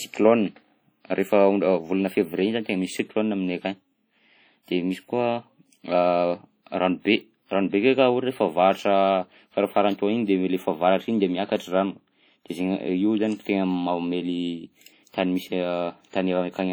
cyclone rehefa onga- volana février iny zany tegna misy cyclone aminay akagny, de misy koa ranobe, ranobe ndraika ohatra hoe fahavaratra farafarany keo igny de le fahavaratra igny de miakatra rano, de zaigna- io zany tegna mamely tany misy tany akagny